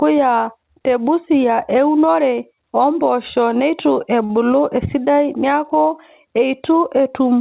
edukuya te Busia eunore oo mpoosho neitu ebulu esidai neeku eitu etum